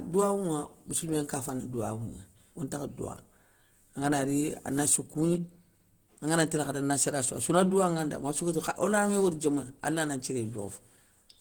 douwawouŋa missilmé nkaffa ni douwawou gna, ontakha douwanŋa, angana ri ana sou kougni, anganagni télé khadi ana séra sou assouna douwanŋa nda massou gati kha ona mé wori diomouya, alla na nthiré dioffa,